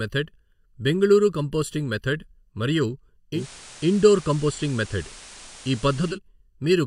method, Bengaluru composting method మరియు Indore composting method, ఈ పద్ధతుల గురించి మీరు